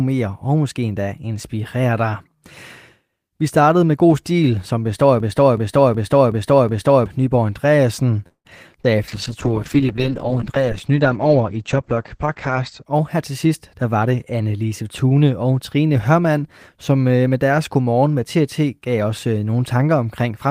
informere og måske endda inspirere dig. Vi startede med god stil, som består af Nyborg Andreasen. Derefter så tog Philip Lind og Andreas Nydam over i Choplock podcast, og her til sidst, der var det Anne-Lise Thune og Trine Hørmann, som øh, med deres Godmorgen med TT gav os øh, nogle tanker omkring